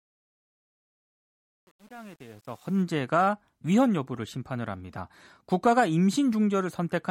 1항, 270조 1항에 대해서 헌재가 위헌 여부를 심판을 합니다. 국가가 임신 중절을 선택한